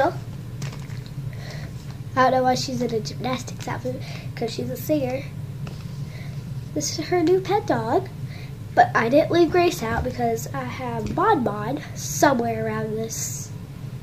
I don't know why she's in a gymnastics outfit because she's a singer. This is her new pet dog. But I didn't leave Grace out because I have Bon Bon somewhere around this